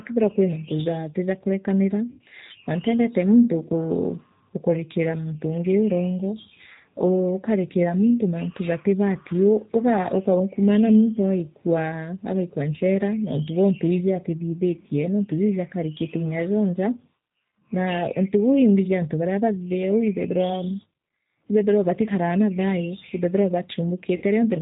kethira kwii mantu jati ja kurekanira na ntiendenti muntu uu ukurikira muntu ungi urongo uu ukarikira muntu mantu jatibatii ugaa ugaakunkumara muntu agaikua nchela nontu bwontu wiiji aatithithitienontu jau ijakarikite nyajo njaa naa untu buu imbiji antu baoria baathithagia ou ibethirwa batikanga na thayu ibothagirwa baa chumbukite rionthe